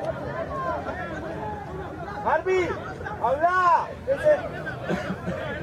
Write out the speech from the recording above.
Harvey, habla.